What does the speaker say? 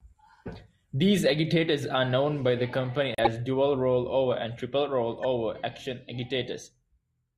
These agitators are known by the company as dual-rollover and triple-rollover action agitators.